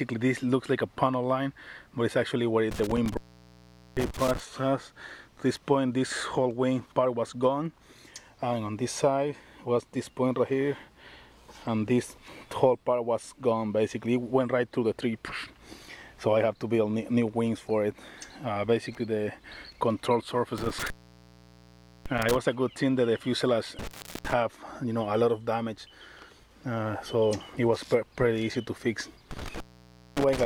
this looks like a panel line but it's actually where it, past us this point this whole wing part was gone and on this side was this point right here and this whole part was gone basically it went right through the tree so I have to build new wings for it uh, basically the control surfaces was a good thing that the fuselage have you know a lot of damage uh, so it was pretty easy to fix